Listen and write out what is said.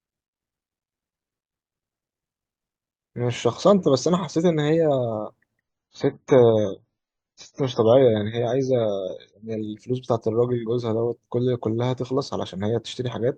مش شخصنت بس انا حسيت ان هي ست ست مش طبيعية يعني هي عايزة يعني الفلوس بتاعت الراجل جوزها دوت كل كلها تخلص علشان هي تشتري حاجات